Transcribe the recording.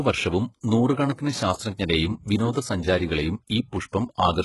വർഷവും നൂറുകണക്കിന് ശാസ്ത്രജ്ഞരെയും വിനോദസഞ്ചാരികളെയും ഈ പുഷ്പം